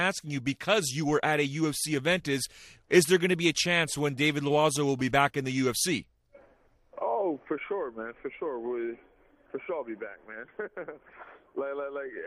asking you because you were at a UFC event, is is there going to be a chance when David Loiseau will be back in the UFC? Oh, for sure, man, for sure, we for sure I'll be back, man. like, like, like